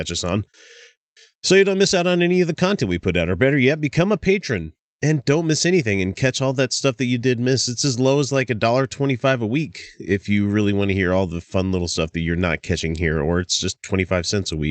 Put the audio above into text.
us on so you don't miss out on any of the content we put out, or better yet, become a patron and don't miss anything and catch all that stuff that you did miss. It's as low as like a dollar twenty-five a week if you really want to hear all the fun little stuff that you're not catching here, or it's just 25 cents a